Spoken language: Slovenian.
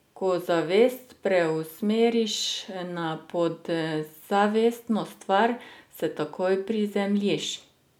Ko zavest preusmeriš na podzavestno stvar, se takoj prizemljiš.